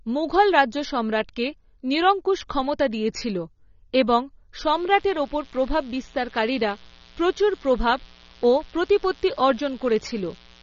মুঘল রাজ্য সম্রাটকে নিরঙ্কুশ ক্ষমতা দিয়েছিল এবং সম্রাটের ওপর প্রভাব বিস্তারকারীরা প্রচুর প্রভাব ও প্রতিপত্তি অর্জন করেছিল।